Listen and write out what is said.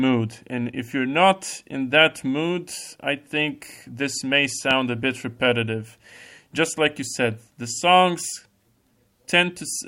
mood, and if you're not in that mood, I think this may sound a bit repetitive. Just like you said, the songs tend to